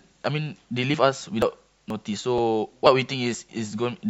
I mean they leave us without notice so what we think is is gon~